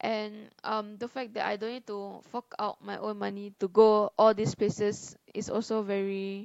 and um the fact that I don't need to fork out my own money to go all these places is also very